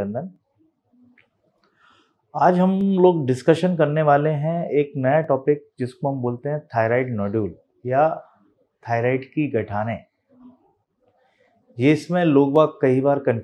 London आज हम लोग डिस्कशन करने वाले हैं एक नया टॉपिक जिसको हम बोलते हैं थायराइड नोड्यूल या थायराइड की गठाने ये इसमें लोग बाग कई बार